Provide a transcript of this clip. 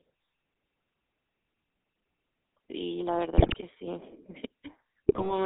sí, la verdad es que sí, fue un